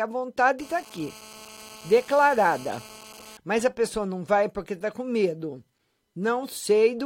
a vontade está aqui, declarada. Mas a pessoa não vai porque está com medo. Não sei do